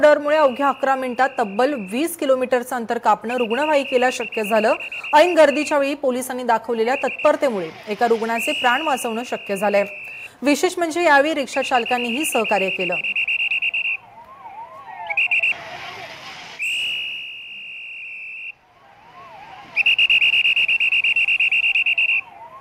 कॉरिडॉरमुळे अवघ्या अकरा मिनिटात तब्बल वीस किलोमीटरचं अंतर कापणं रुग्णवाहिकेला शक्य झालं ऐन गर्दीच्या वेळी पोलिसांनी दाखवलेल्या तत्परतेमुळे एका रुग्णाचे प्राण वाचवणं शक्य झालंय विशेष म्हणजे यावेळी रिक्षा चालकांनीही सहकार्य केलं